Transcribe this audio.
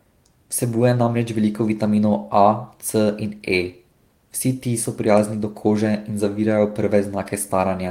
Vsebuje namreč veliko vitaminov A, C in E, vsi ti so prijazni do kože in zavirajo prve znake staranja.